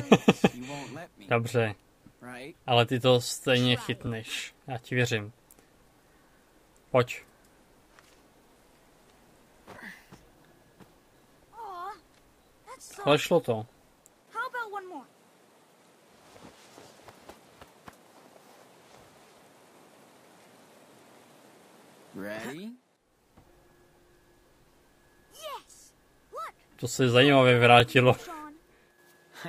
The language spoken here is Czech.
you won't let me. Dobře. Right? Ale ty to stejně chytneš. Já ti věřím. Pojď. Ale šlo to. se zajímavě vrátilo. I